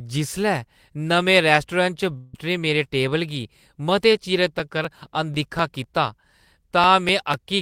जिसलै नमें रैस्टोरैंट च वेटरें मेरे टेबल गी मते चिरे तक्कर अनदिक्खा कीता तां में अक्की